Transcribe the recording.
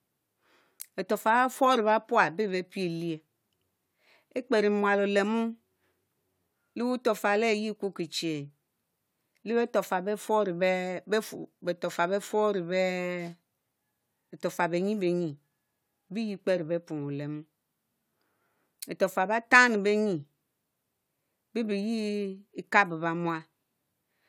Be-be-béa péar lear E'kpera muál Olému le- wuturo-afal aré yéa ikukiechi lea beturofal bece beturofal bece beturofal benyibenyi bé yi Ekpero be-prong Olemu, beturofal bechan-le-benyi bebeyi Ikabó-bémual,